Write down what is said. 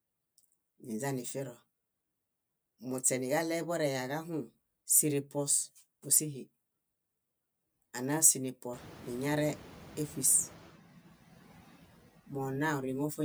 Niźanifiro. Muśe niġaɭeboreyaġahũ, síripos ósihi. Ana sínipos niñare éṗis. Móo nna oriŋo